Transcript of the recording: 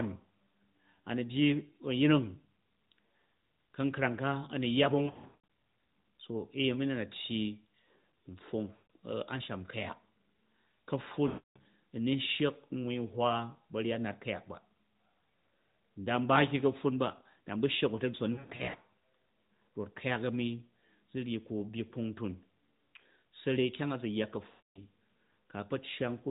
a nu̱ byi ba̱nyring ka̱nkrang ka a̱ nu yya ba̱nwan so u̱yemi na tyi n pfong a̱nsham ku̱yak ka̱pffun n nun sshak n wui hwa ba̱ryat nat ku̱yak ba n dam ba ki ka̱pffun ba, da n busshak bu̱ a̱ta̱ntson u̱ nat ku̱yata, rof ku̱yak a̱mi zu ryi ku̱ byyi kping tun. Sa̱rai kyang a zu̱ yya ka̱pffun ka kpa cyang, ku